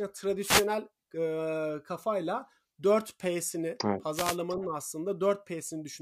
tradisyonel e, kafayla 4P'sini evet. pazarlamanın aslında 4P'sini